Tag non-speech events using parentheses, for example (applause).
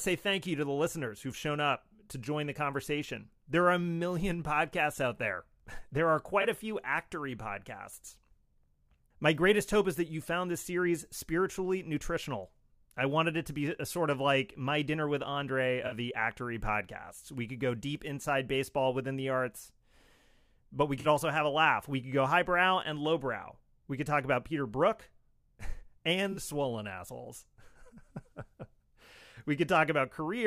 say thank you to the listeners who've shown up to join the conversation. There are a million podcasts out there. (laughs) There are quite a few actory podcasts. My greatest hope is that you found this series spiritually nutritional. I wanted it to be a sort of like my dinner with Andre of the actory podcasts. We could go deep inside baseball within the arts, but we could also have a laugh. We could go highbrow and lowbrow. We could talk about Peter Brook (laughs) and swollen assholes. (laughs) We could talk about career,